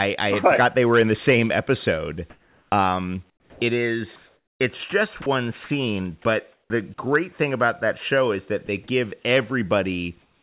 I, I right. forgot they were in the same episode. Um, it is it's just one scene, but the great thing about that show is that they give everybody